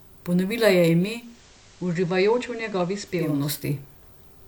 Ponovila je ime, uživajoč v njegovi spevnosti.